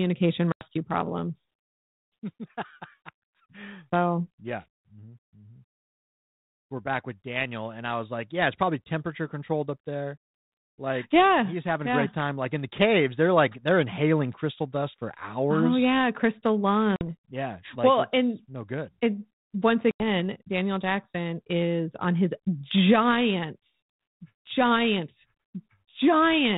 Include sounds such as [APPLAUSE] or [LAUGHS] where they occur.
communication rescue problems. [LAUGHS] So yeah. Mm-hmm, mm-hmm. We're back with Daniel, and I was like, yeah, it's probably temperature controlled up there. Like, yeah, he's having yeah. a great time. Like in the caves, they're like they're inhaling crystal dust for oh, hours. Oh yeah, crystal lung. Yeah. Like, well, and no good. And once again, Daniel Jackson is on his giant, giant giant